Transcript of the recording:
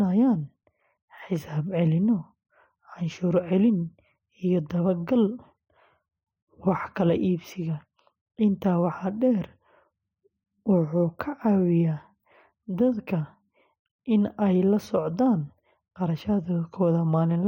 xisaab celinyo, canshuur celin, iyo dabagalka wax kala iibsiga. Intaa waxaa dheer, wuxuu ka caawiyaa dadka in ay la socdaan kharashkooda maalinlaha